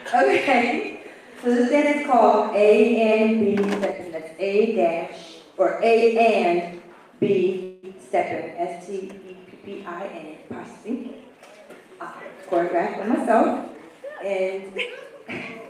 okay. So this dance is called A and B stepping. That's A dash or A and B stepping. S T E P P I N apostrophe. Uh, choreographed by myself and.